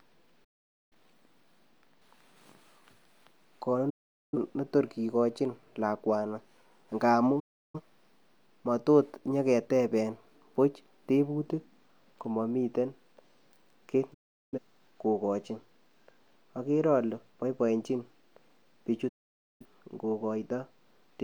konunotiot netok kikochin lakwani ngamun matot inyon keteben buch tebutik komomiten kit netorkokochin, akere ale boiboenyin bichuton kokoito